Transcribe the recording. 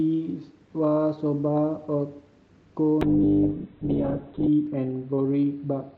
Okinawa Soba Okonomiyaki and Boribap